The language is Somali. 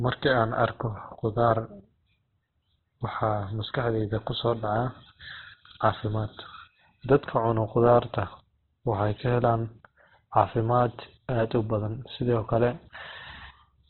Marki aan arko gudaar waxaa maskaxdeeda ku soo dhaca caafimaad. Dadka cuno gudaarta waxay ka helaan caafimaad aad u badan. Sidoo kale